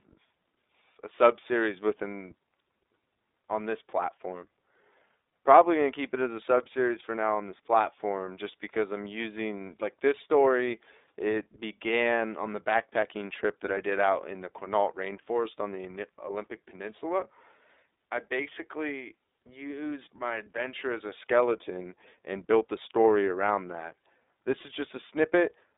a, a sub series within on this platform probably going to keep it as a sub series for now on this platform just because I'm using like this story. It began on the backpacking trip that I did out in the Quinault rainforest on the Olympic Peninsula. I basically used my adventure as a skeleton and built the story around that. This is just a snippet.